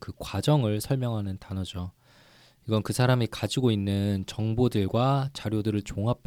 그 과정을 설명하는 단어죠. 이건 그 사람이 가지고 있는 정보들과 자료들을 종합하고